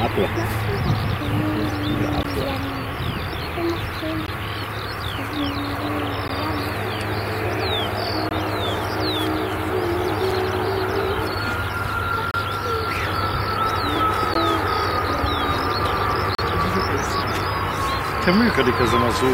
Ventilator. Te működik ezen a zoom.